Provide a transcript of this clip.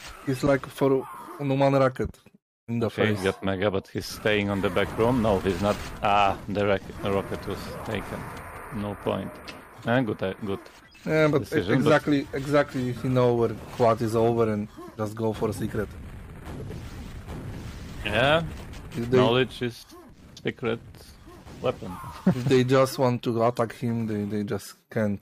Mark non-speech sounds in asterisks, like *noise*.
He's like for Numan Rocket in the okay, face. He got Mega, but he's staying on the back room. No, he's not. Ah, the rocket was taken. No point. And eh, good, eh, good. Yeah, but decision, exactly, but... exactly, you know where quad is over and just go for a secret. Yeah, if they... knowledge is secret weapon. *laughs* if they just want to attack him, they, they just can't.